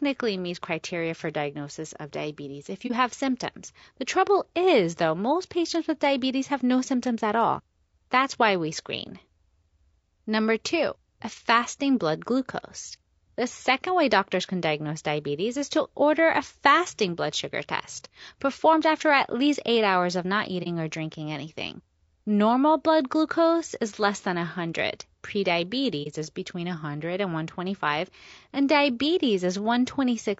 technically meets criteria for diagnosis of diabetes if you have symptoms. The trouble is, though, most patients with diabetes have no symptoms at all. That's why we screen. Number two, a fasting blood glucose. The second way doctors can diagnose diabetes is to order a fasting blood sugar test, performed after at least eight hours of not eating or drinking anything. Normal blood glucose is less than 100. Prediabetes is between 100 and 125, and diabetes is 126